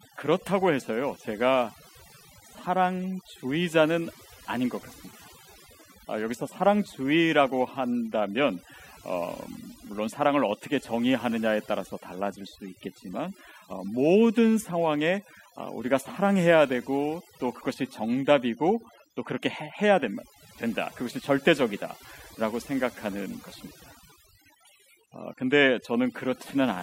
그렇다고 해서요, 제가 사랑주의자는 아닌 것 같습니다. 아, 여기서 사랑주의라고 한다면 어, 물론 사랑을 어떻게 정의하느냐에 따라서 달라질 수 있겠지만 어, 모든 상황에 어, 우리가 사랑해야 되고 또 그것이 정답이고 또 그렇게 해, 야 된, 된다. 그것이 절대적이다라고 생각하는 것입니다. 어, 근데 저는 그렇지는 않은